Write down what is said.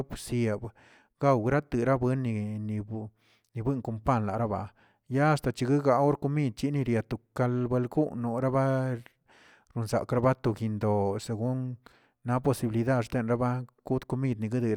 yawə gawratera buenni ni buen kon palarabuen ya hasta cheguegaor micheniarato kald gon noraba xensakaba togyin to según naꞌ posibilidad xtanabran kut komid reneguebara